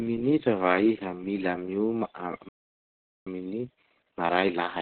minitra va iha mila mioma amin'ny maray laha